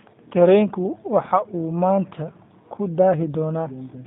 tareenku waxa uu maanta ku daahi doonaa